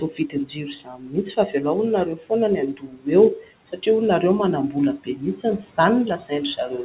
vidin-jiro izany mihintsy fa avelao hono ianareo foana no handoa eo satria hono ianareo manam-bola be mihintsy, izany no nolazain-dry zareo